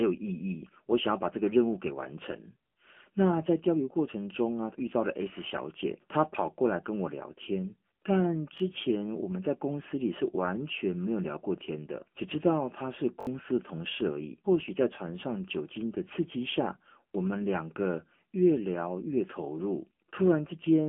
有意义。我想要把这个任务给完成。那在钓鱼过程中啊，遇到了 S 小姐，她跑过来跟我聊天。但之前我们在公司里是完全没有聊过天的，只知道她是公司的同事而已。或许在船上酒精的刺激下，我们两个越聊越投入。突然之间。